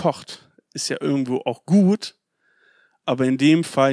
gekocht. Ist ja irgendwo auch gut, aber in dem Fall, in